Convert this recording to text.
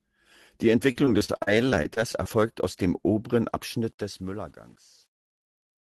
Die Entwicklung des Eileiters erfolgt aus dem oberen Abschnitt des Müller-Gangs.